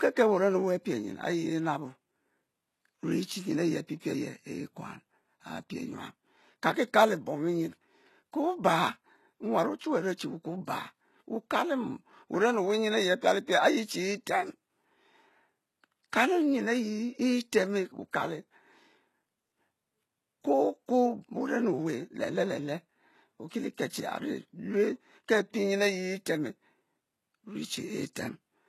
okelkel wuren owe apie nyen ayi enabo, rue che nyen ayi apie pie aye ekuun, a pie nyuam lsalsi kalo bom nyen koba. nwan ochuwue arue che we koba, we koba mom wuren owe ayi apiale pie aye che e’tem, lsale nyen ayi chi e’tem we ka’le, kuo-kuo wuren owe le’ le’ le’, we olsel e lsel che ari lue ki apie nyen ayi e’te’e, nue che e’tem,